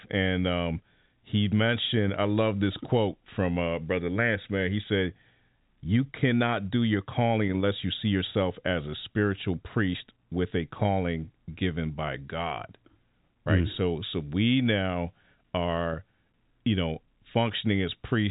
And um he mentioned I love this quote from uh brother Lance, man. He said, You cannot do your calling unless you see yourself as a spiritual priest with a calling given by God, right? mm So so we now are, you know, functioning as priests